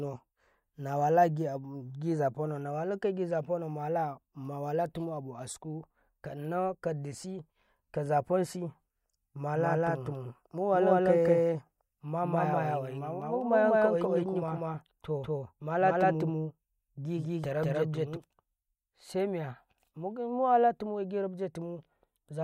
nawala giza fanau nau nawa latumu abo asku kannau kadisi ka zafanau mala tumu mu walankaye malamaya ƙwayinmu wa lanka mala tumu gitarab jetu mu semiya muwata tumu gita rab jetumu